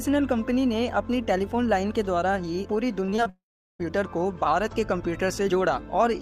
BSNL company ने अपनी telephone line के द्वारा ही पूरी दुनिया कंप्यूटर को भारत के कंप्यूटर से जोड़ा और